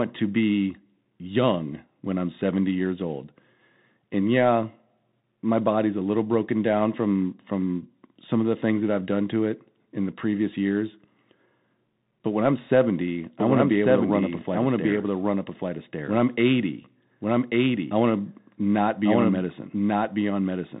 to be young when I'm 70 years old. And yeah, my body's a little broken down from from some of the things that I've done to it in the previous years. But when I'm 70, I want to be able to run up a flight of stairs. When I'm 80, I want to not be on medicine.